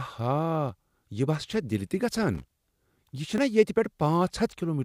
آہا! یہ بَس چھا دلہ تہ گژھان؟ یہ چھنا ییٚتہ پٮ۪ٹھٕ پانژھ ہتھَ کلومیٹر